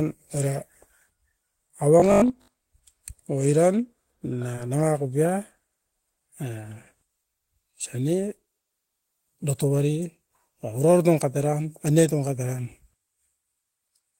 oira. Awangan, oiran na nanga kopia a osan ne datouarie a urapat nion kateran anoit makateran.